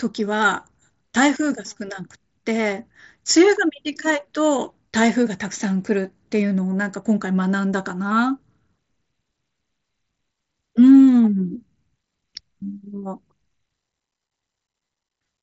時は台風が少なくって、梅雨が短いと台風がたくさん来るっていうのをなんか今回学んだかな。うん。う